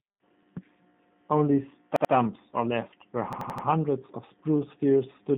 Only stumps are left where hundreds of spruce firs stood